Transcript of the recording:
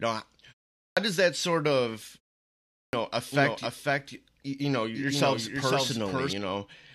you know how does that sort of know affect you know yourselves personally you know